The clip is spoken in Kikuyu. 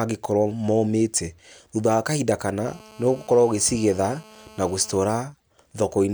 mangĩkorwo momĩte. Thutha wa kahinda kana, nĩũgũkorwo ũgĩcigetha, na gũcitwara thoko-inĩ